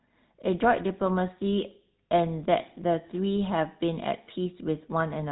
adroit diplomacy and that the three have been at peace with one